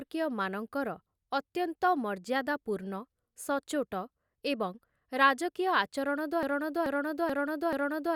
ସମ୍ପର୍କୀୟମାନଙ୍କର ଅତ୍ୟନ୍ତ ମର୍ଯ୍ୟାଦାପୂର୍ଣ୍ଣ, ସଚ୍ଚୋଟ ଏବଂ ରାଜକୀୟ ଆଚରଣ ଦ୍ୱାରା